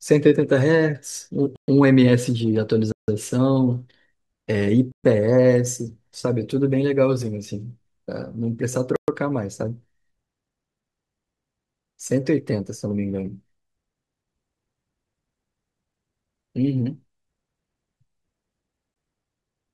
180 Hz, um um ms de atualização, é IPS, sabe? Tudo bem legalzinho assim. Pra Não precisar trocar mais, sabe? cento e oitenta se eu não me engano. Uhum.